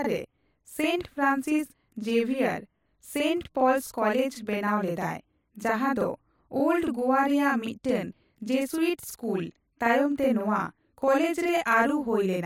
saint Francis ᱡᱮᱵᱷᱤᱭᱟᱨ, saint Paul's college ᱵᱮᱱᱟᱣ ᱞᱮᱫᱟᱭ, ᱡᱟᱦᱟᱸ ᱫᱚ ᱳᱞᱰ ᱜᱳᱣᱟ ᱨᱮᱭᱟᱜ ᱢᱤᱫᱴᱟᱝ ᱡᱮᱥᱩᱭᱤᱴ ᱥᱠᱩᱞ, ᱛᱟᱭᱚᱢᱛᱮ ᱱᱚᱣᱟ ᱠᱚᱞᱮᱡᱽᱨᱮ ᱟᱹᱨᱩ ᱦᱳᱭ ᱞᱮᱱᱟ